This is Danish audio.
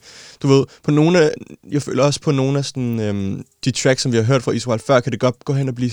du ved, på nogle af, jeg føler også på nogle af sådan, øhm, de tracks, som vi har hørt fra Israel før, kan det godt gå hen og blive